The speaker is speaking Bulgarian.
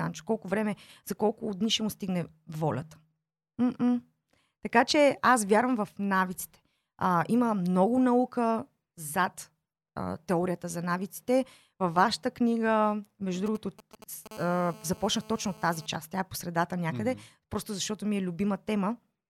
Данчо, колко време, за колко дни ще му стигне волята. М-м. Така че аз вярвам в навиците. А, има много наука зад а, теорията за навиците. Във вашата книга, между другото, а, започнах точно тази част. Тя е посредата някъде, mm-hmm. просто защото ми е любима тема.